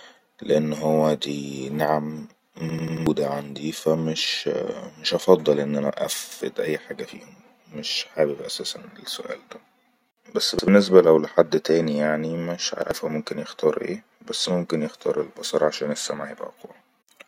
لان هو دي نعم موجوه عندي فامش-مش هفضل اني أفئد اي حاجه فيهم مش حابب اساسن السؤال ده بس بالنسبه لو لحد تاني يعني فمش عارف هو ممكن يختار ايه ممكن يختار البصر عشان السمع هيبئا اقوي